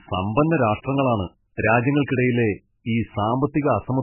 സമ്പന്ന രാഷ്ട്രങ്ങളാണ് രാജ്യങ്ങൾക്കിടയിലെ ഈ സാമ്പത്തിക